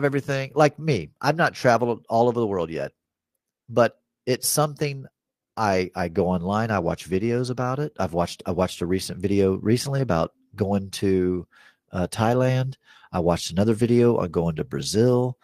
everything like me i've not traveled all over the world yet but it's something i i go online i watch videos about it i've watched i watched a recent video recently about going to uh, thailand I watched another video on going to Brazil.